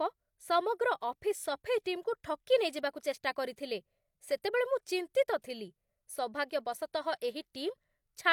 ସମଗ୍ର ଅଫିସ୍ ସଫେଇ ଟିମ୍‌କୁ ଠକି ନେଇଯିବାକୁ ଚେଷ୍ଟା କରିଥିଲେ, ସେତେବେଳେ ମୁଁ ଚିନ୍ତିତ ଥିଲି। ସୌଭାଗ୍ୟବଶତଃ, ଏହି ଟିମ୍